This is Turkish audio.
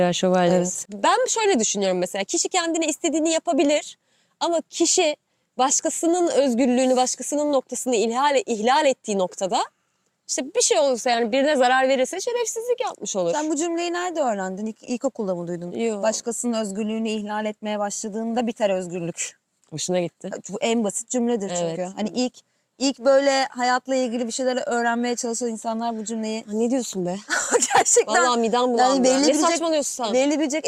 birer şövalyeyiz. Evet. Ben şöyle düşünüyorum mesela. Kişi kendine istediğini yapabilir ama kişi başkasının özgürlüğünü, başkasının noktasını ihlal, ihlal ettiği noktada işte bir şey olursa yani birine zarar verirse şerefsizlik yapmış olur. Sen bu cümleyi nerede öğrendin? İlk, ilkokulda mı duydun? Yo. Başkasının özgürlüğünü ihlal etmeye başladığında biter özgürlük. Hoşuna gitti. Bu en basit cümledir evet. çünkü. Hani ilk İlk böyle hayatla ilgili bir şeyleri öğrenmeye çalışan insanlar bu cümleyi... Ha, ne diyorsun be? Gerçekten. Vallahi midem bulandı. Yani verilebilecek, ne saçmalıyorsun sen? Verilebilecek